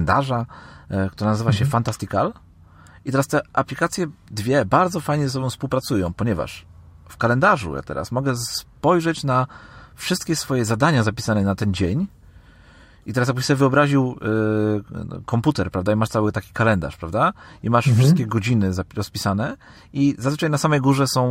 kalendarza, e, która nazywa się mhm. Fantastical. I teraz te aplikacje dwie bardzo fajnie ze sobą współpracują, ponieważ w kalendarzu ja teraz mogę spojrzeć na wszystkie swoje zadania zapisane na ten dzień. I teraz jakbyś sobie wyobraził e, komputer, prawda? I masz cały taki kalendarz, prawda? I masz mhm. wszystkie godziny rozpisane i zazwyczaj na samej górze są,